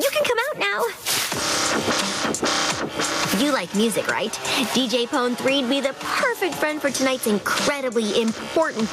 can come out now. You like music, right? DJ Pon-3'd be the perfect friend for tonight's incredibly important